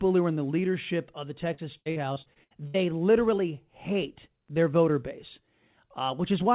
who are in the leadership of the Texas State House, they literally hate their voter base, uh, which is why